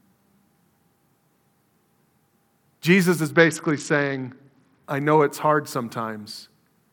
Jesus is basically saying, I know it's hard sometimes.